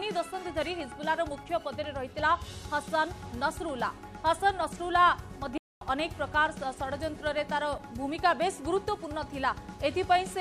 दशंधि धरी हिजबुल मुख्य पदर रही हसन नसरुल्ला हसन अनेक प्रकार षड्र तार भूमिका बेस गुरुत्वपूर्ण थाहा एपं से